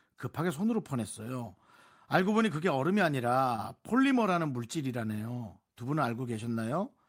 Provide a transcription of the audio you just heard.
급하게 손으로 퍼냈어요. 알고 보니 그게 얼음이 아니라 폴리머라는 물질이라네요. 두 분은 알고 계셨나요?